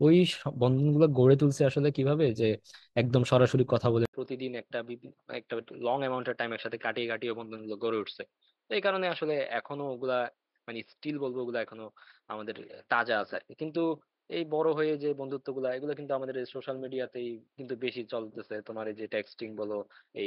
ওই স- বন্ধনগুলো গড়ে তুলছি আসলে কিভাবে যে একদম সরাসরি কথা বলে প্রতিদিন একটা বিভি- একটা লং অ্যামাউন্টের টাইম একসাথে কাটিয়ে কাটিয়ে বন্ধনগুলো গড়ে উঠছে তো এই কারণে আসলে এখনো ওগুলা মানে স্টিল বলবো ওগুলা এখনো আমাদের তাজা আছে আর কি। কিন্তু এই বড় হয়ে যে বন্ধুত্বগুলা এগুলো কিন্তু আমাদের সোশ্যাল মিডিয়াতেই কিন্তু বেশি চলতেছে তোমার এই যে টেক্সটিং বলো এই